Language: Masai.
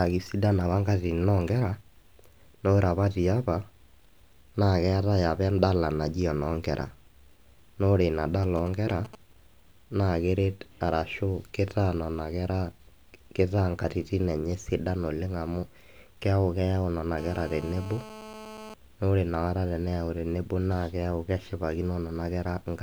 kaisidan apa inkatitin oonkera, naa wore apa tiapa, naa keetae apa endala naji enoonkera, naa wore inia dala oonkera, naa keret arashu kitaa niana kera kitaa inkatitin enye sidan oleng' amu keaku keyau niana kera tenebo. Naa wore iniakata teneyau tenebo naa keeku keshipakino niana kera